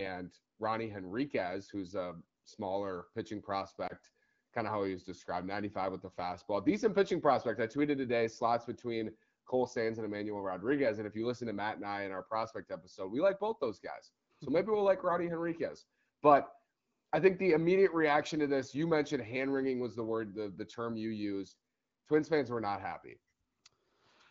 and Ronny Henriquez, who's a smaller pitching prospect, kind of how he was described 95 with the fastball. Decent pitching prospect. I tweeted today slots between Cole Sands and Emmanuel Rodriguez. And if you listen to Matt and I in our prospect episode, we like both those guys. So maybe we'll like Ronny Henriquez. But I think the immediate reaction to this, you mentioned hand wringing was the word, the, the term you used. Twins fans were not happy.